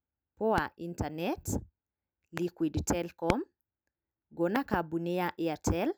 Poa internet, Liquid telkom, ngona kambũni ya Airtel,